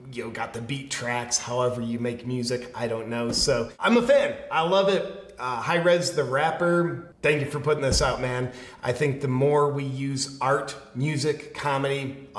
you know, got the beat tracks, however you make music, I don't know. So I'm a fan. I love it. Uh, Hi Rez the Rapper, thank you for putting this out, man. I think the more we use art, music, comedy,